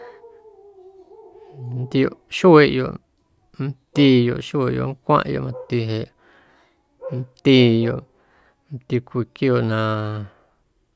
nntioꞌ xueeꞌyoꞌ nndiiyoꞌ xueeꞌyoꞌ nncwaⁿꞌyoꞌ mati jeꞌ nndiyoꞌ mati cwii quiooꞌ na